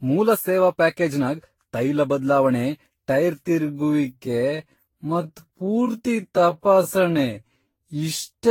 ಮೂಲ ಸೇವಾ ಪ್ಯಾಕೇಜನಾಗ್ ತೈಲ ಬದ್ಲಾವಣೆ, ಟೈರ್ ತಿರ್ಗುವಿಕೆ ಮತ್ ಪೂರ್ತಿ ತಪಾಸಣೆ ಇಷ್ಟೆಲ್ಲಾ